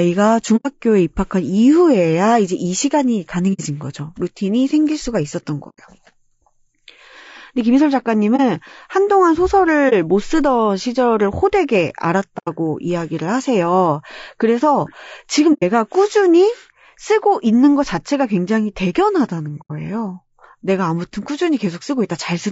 아이가 중학교에 입학한 이후에야 이제 이 시간이 가능해진 거죠. 루틴이 생길 수가 있었던 거예요. 근데 김희설 작가님은 한동안 소설을 못 쓰던 시절을 호되게 알았다고 이야기를 하세요. 그래서 지금 내가 꾸준히 쓰고 있는 것 자체가 굉장히 대견하다는 거예요. 내가 아무튼 꾸준히 계속 쓰고 있다. 잘 쓰든